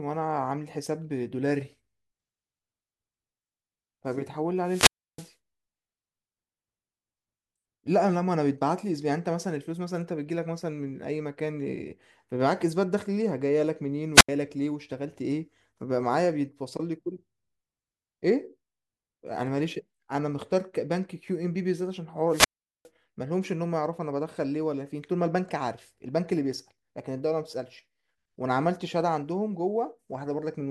وانا عامل حساب دولاري فبيتحول لي لا انا لما انا بيتبعت لي إثبات- يعني انت مثلا الفلوس مثلا انت بتجيلك مثلا من اي مكان إيه، فبيبقى معاك اثبات دخل ليها جايه لك منين وجايه لك ليه واشتغلت ايه فبقى معايا بيتوصل لي كل ايه انا ماليش انا مختار ك- بنك كيو ام بي بالذات عشان حوار ما لهمش ان هم يعرفوا انا بدخل ليه ولا فين طول ما البنك عارف البنك اللي بيسأل لكن الدولة ما بتسألش وانا عملت شهاده عندهم جوه واحده برضك من